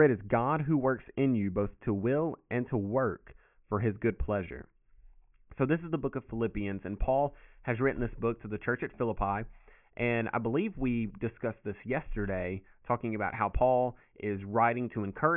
it is God who works in you both to will and to work for his good pleasure. So, this is the book of Philippians, and Paul has written this book to the church at Philippi. And I believe we discussed this yesterday, talking about how Paul is writing to encourage